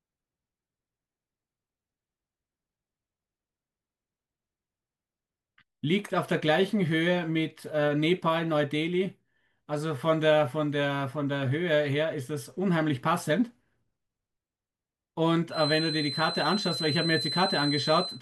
Liegt auf der gleichen Höhe mit äh, Nepal, Neu-Delhi. Also von der, von der, von der Höhe her ist das unheimlich passend. Und äh, wenn du dir die Karte anschaust, weil ich habe mir jetzt die Karte angeschaut,